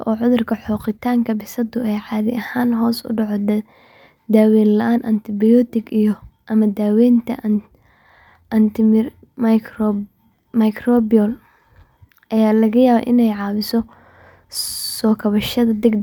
oo cudurka xoqitaanka bisadu uu caadi ahaan hoos u dhaco daaweyn la'aan, antibiyootiga iyo/ama daaweynta antimicrobial ayaa laga yaabaa inay caawiso soo kabashada degdega